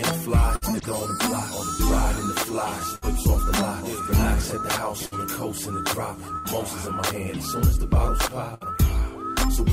a fly nigga on the block, on the ride in the fly, switch off the lot. Relax at the house on the coast in the drop. Mimosas in my hand as soon as the bottles pop. So we